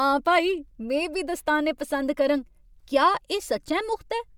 हा भाई, में बी दस्ताने पसंद करङ। क्या एह् सच्चैं मुख्त ऐ?